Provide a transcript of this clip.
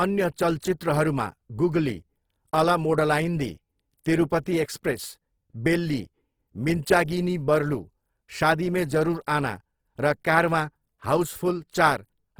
अन्य चलचित्रहरूमा गुगली, अला मोडलाइन्दी, तिरुपति एक्सप्रेस, बेल्ली, मिन्चागी नी बरलु, शादी में जरुर आना, र कारवाँ, हाउसफुल चार